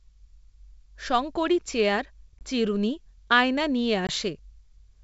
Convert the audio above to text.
Shankari chair, চিরুণি, আয়না নিয়ে আসে।